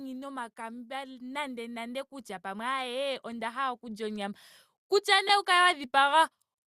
nomakamba nande nande kutya pamwe aaae onda hala oku lya onyama. Kutya nee owu kale wa dhipaga